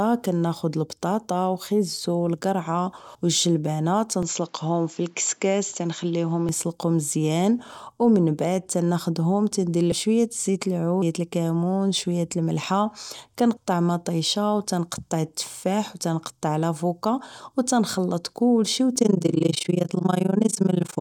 كناخد البطاطا و خيزو و الكرعة و الجلبانة كنسلقوهم فالكسكاس نخليهم اسلقو مزيان و من بعد كناخدهم كنديرلهم شوية زيت العود شوية الكامون شوية الملحة كنقطع ماطيشة و كنقطع التفاح و كنقطع لافوكا تنخلط كلشي و تندير ليه شوية المايونيز من الفوق